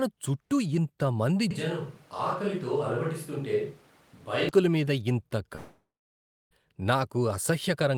చుట్టూ ఇంతమంది జనం ఆకలితో అలమటిస్తుంటే, బైకుల మీద ఇంత నాకు అసహ్యకరంగా